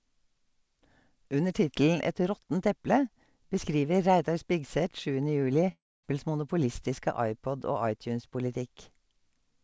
Under tittelen "Et råttent eple" beskriver Reidar Spigseth 7. juli Apples monopolistiske iPod- og iTunes-politikk.